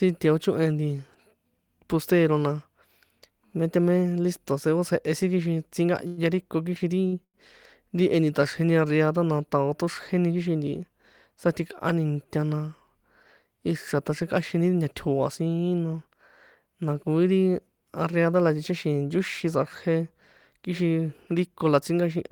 sin tjejochohen nti postero na mé ta mé lísṭo̱ tseotsjehe sin kixin tsinkahya ri ko kixin ri, ri e ni ṭaxjreni arriada na, ṭao toxreni kixin nti, sátjikꞌani nta na, ixra̱ taxrekꞌaxini ti nta̱tjo̱a̱ siín na, na koi ri arriada la ticháxi̱n yóxin tsꞌaxrje kixin ri ko la tsinkaxihan